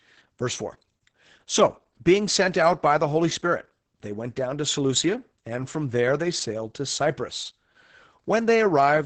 Verse 4 So, being sent out by the Holy Spirit, they went down to Seleucia, and from there they sailed to Cyprus. When they arrived